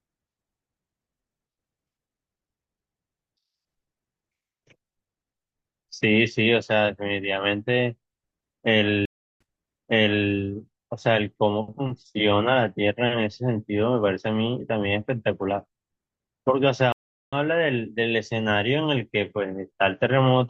Sí, sí, o sea, definitivamente. El, o sea, el cómo funciona la Tierra en ese sentido me parece a mí también espectacular. Porque, o sea, habla del, del escenario en el que pues está el terremoto,